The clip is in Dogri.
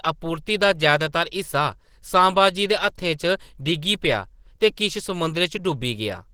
आपूर्ति दा जैदातर हिस्सा संभाजी दे हत्थें च डिग्गी गेआ ते किश समुंदरै च डूबी गेआ।